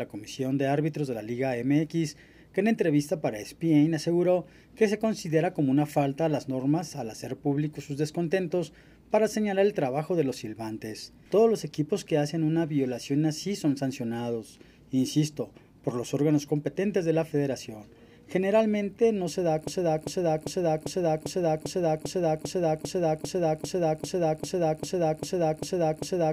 la Comisión de Árbitros de la Liga MX, que en entrevista para ESPN aseguró que se considera como una falta a las normas al hacer públicos sus descontentos para señalar el trabajo de los silbantes. Todos los equipos que hacen una violación así son sancionados, insisto, por los órganos competentes de la federación. Generalmente no se da a